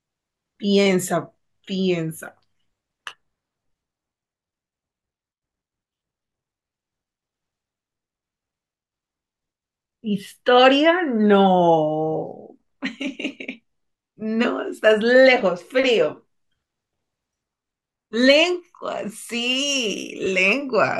Piensa, piensa. Historia, no. No, estás lejos, frío. Lenguas, sí, lenguas.